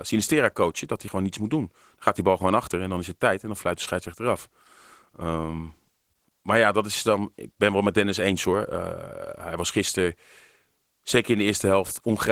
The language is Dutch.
Sinistera coachen dat hij gewoon niets moet doen. Dan gaat die bal gewoon achter en dan is het tijd en dan fluit de scheidsrechter af. Ehm, maar ja, dat is dan. Ik ben wel met Dennis eens hoor. Eh, hij was gisteren, zeker in de eerste helft,